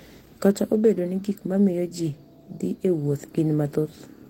Kata obedo ni gik ma miyo ji dhi e wuoth gin mathoth, .